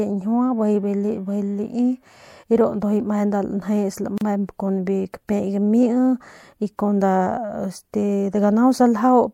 kanjua bijiy lai ru ndujuy meje lanjes lamemp kun biu kapiay gamie kun nda ganau saljau